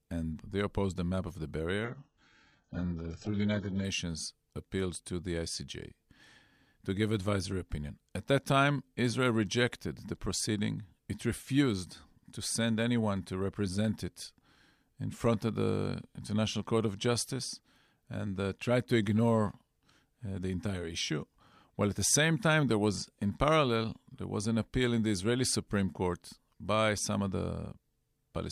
And they opposed the map of the barrier and, uh, through the United Nations, appealed to the ICJ to give advisory opinion. At that time, Israel rejected the proceeding. It refused to send anyone to represent it in front of the International Court of Justice and uh, tried to ignore uh, the entire issue. While at the same time, there was, in parallel, there was an appeal in the Israeli Supreme Court by some of the